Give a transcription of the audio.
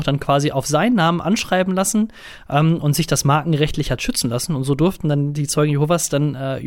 dann quasi auf seinen Namen anschreiben lassen ähm, und sich das markenrechtlich hat schützen lassen. Und so durften dann die Zeugen Jehovas dann äh,